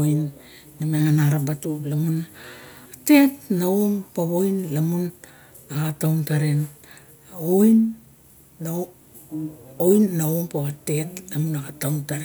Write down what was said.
oin maxan re ara ba tu laman atat na om pawa oin lamun a xataun taren a oin na om pawa tet lamun a xataun taren